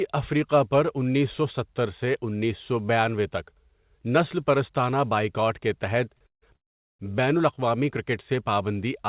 افریقہ پر انیسو ستر سے انیسو بانوے تک نسل پرستانہ بائیکاٹ کے تحت بین الاقوامی کرکٹ سے پابندی